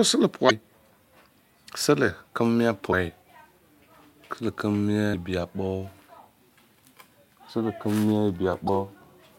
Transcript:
bo sele powei ye, sele keme mien powei sele keme mien ebi akpo